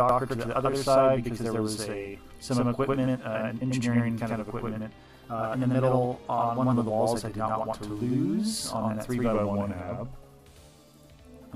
docker to the other side because there was a some equipment, uh, an engineering kind of equipment, uh, in the middle on one of the walls I did not want to lose on that 3x1 hab.